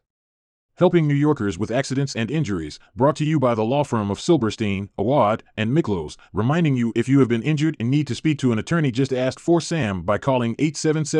Helping New Yorkers with accidents and injuries, brought to you by the law firm of Silberstein, Awad, and Miklos, reminding you if you have been injured and need to speak to an attorney, just ask for Sam by calling 877